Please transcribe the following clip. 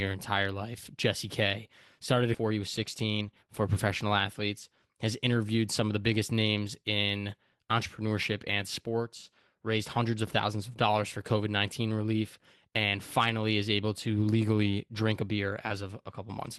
your entire life. Jesse K started a before he was 16 for professional athletes, has interviewed some of the biggest names in entrepreneurship and sports, raised hundreds of thousands of dollars for COVID 19 relief, and finally is able to legally drink a beer as of a couple months